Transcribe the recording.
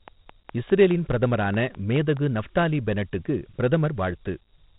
இஸ்ரேலின் பிரதமரான மேதகு நஃப்தாலி பென்னட்டுக்கு பிரதமர் வாழ்த்து